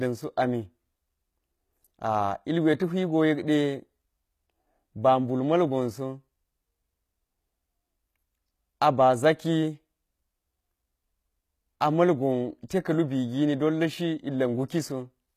da̱n suk ami a ilgwe ta hwi go yek ɗe ba mbul mal gwanso a ba zaki ta̱ ma̱lgon te ka̱ lubi gini ten la̱shi ilga̱ nguki so,